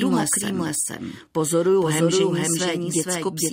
mokrým lesem. Pozoruju hemžení své